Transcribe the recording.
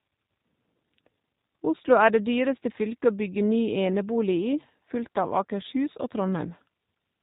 Oslo er det dyreste fylket å bygge ny enebolig i , fulgt av Akershus og Trondheim.